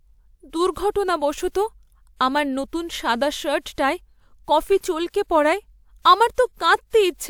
দুর্ঘটনাবশত আমার নতুন সাদা শার্টটায় কফি চলকে পড়ায় আমার তো কাঁদতে ইচ্ছে